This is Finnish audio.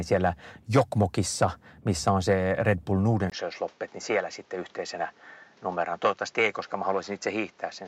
siellä Jokmokissa, missä on se Red Bull Nudensjös loppet, niin siellä sitten yhteisenä numeroa. Toivottavasti ei, koska mä haluaisin itse hiihtää sen.